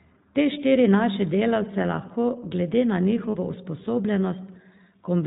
Te štiri naše delavce lahko, glede na njihovo usposobljenost,